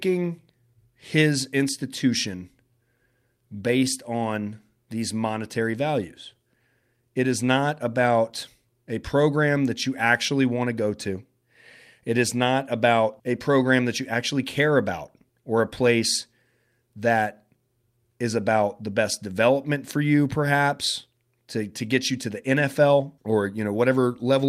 picking his institution based on these monetary values. It is not about a program that you actually want to go to. It is not about a program that you actually care about or a place that is about the best development for you, perhaps, to, to get you to the NFL or, you know, whatever level